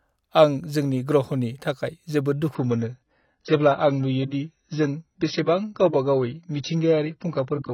आं जोंनि ग्रहनि थाखाय जोबोद दुखु मोनो जेब्ला आं नुयोदि जों बेसेबां गावबागावयै मिथिंगायारि फुंखाफोरखौ